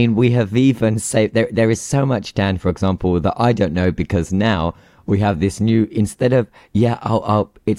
mean, we have even saved. There, there is so much, Dan, for example, that I don't know because now we have this new instead of yeah I'll, I'll it's